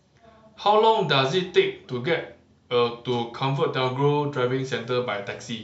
how long does it take to get a to ComfortDelGro Driving Centre by taxi